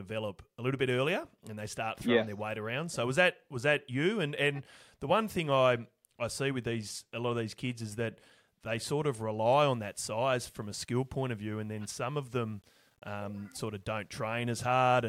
develop a little bit earlier and they start throwing yeah. their weight around. So was that was that you? And and the one thing I I see with these a lot of these kids is that they sort of rely on that size from a skill point of view, and then some of them um, sort of don't train as hard